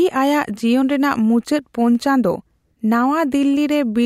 ᱟᱭᱟᱜ ᱡᱤᱭᱚᱱ ᱨᱮᱱᱟᱜ ᱢᱩᱪᱟᱹᱫ ᱯᱳᱱ ᱪᱟᱸᱫᱳ ᱱᱟᱣᱟ ᱫᱤᱞᱞᱤ ᱨᱮ